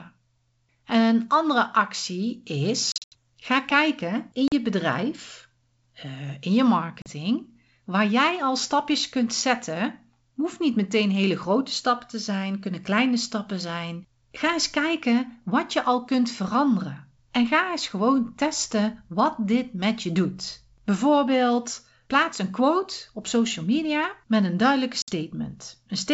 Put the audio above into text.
En een andere actie is: ga kijken in je bedrijf, eh, in je marketing, waar jij al stapjes kunt zetten Hoeft niet meteen hele grote stappen te zijn, kunnen kleine stappen zijn. Ga eens kijken wat je al kunt veranderen. En ga eens gewoon testen wat dit met je doet. Bijvoorbeeld, plaats een quote op social media met een duidelijke statement. Een